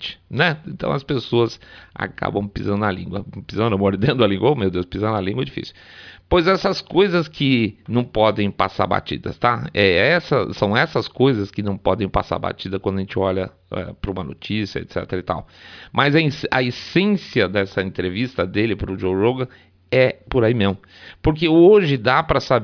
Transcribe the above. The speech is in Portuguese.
Né? Então as pessoas acabam pisando na língua, pisando, mordendo a língua, oh meu Deus, pisando na língua é difícil. Pois essas coisas que não podem passar batidas, tá? É essa, são essas coisas que não podem passar batida quando a gente olha é, para uma notícia, etc e tal. Mas a, a essência dessa entrevista dele para o Joe Rogan é por aí mesmo. Porque hoje dá para saber